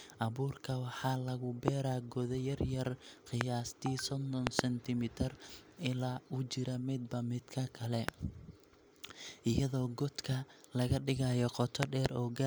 Abuurka waxaa lagu beeraa godad yar-yar, qiyaastii soddon centimetre u jira midba midka kale, iyadoo godka laga dhigayo qoto dheer oo